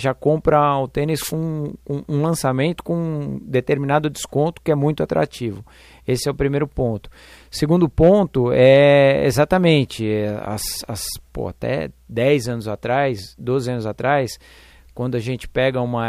já compra o tênis com um, um lançamento com um determinado desconto que é muito atrativo. Esse é o primeiro ponto. Segundo ponto é exatamente é, as, as pô, até 10 anos atrás, 12 anos atrás, quando a gente pega uma